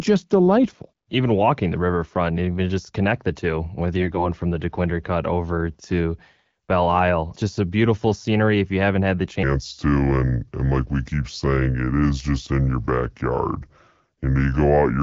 just delightful. Even walking the riverfront, even just connect the two, whether you're going from the Dequindre Cut over to Belle Isle. Just a beautiful scenery if you haven't had the chance to. And, and like we keep saying, it is just in your backyard. You know, you go out your